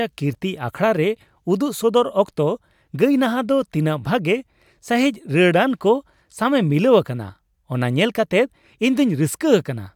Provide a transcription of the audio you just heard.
ᱠᱨᱤᱛᱤ ᱟᱠᱷᱟᱲᱟ ᱨᱮ ᱩᱫᱩᱜ ᱥᱚᱫᱚᱨ ᱚᱠᱛᱚ ᱜᱟᱭᱱᱟᱦᱟ ᱫᱚ ᱛᱤᱱᱟᱹᱜ ᱵᱷᱟᱜᱮ ᱥᱟᱹᱦᱤᱡ ᱨᱟᱹᱲᱟᱱᱠᱚ ᱥᱟᱣᱮ ᱢᱤᱞᱟᱹᱣ ᱟᱠᱟᱱᱟ ᱚᱱᱟ ᱧᱮᱞ ᱠᱟᱛᱮᱫ ᱤᱧ ᱫᱚᱧ ᱨᱟᱹᱥᱠᱟᱹ ᱟᱠᱟᱱᱟ ᱾